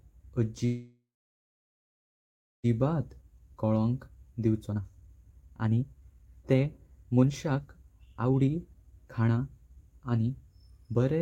अजिबात कलंक दिवचोना आणि त्या माणसाक आवडी खाणा आणि बरेम